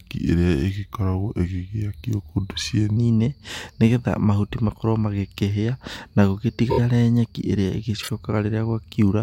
ĩrĩa ĩgĩkoragwo ĩgĩgĩakio kũndũ cieni-inĩ, nĩgetha mahuti makorwo magĩkĩhĩa, na gũgĩtigare nyeki ĩrĩa ĩgĩcokaga rĩrĩa gwakiura,